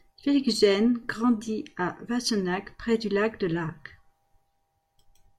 Felix Genn grandit à Wassenach près du Lac de Laach.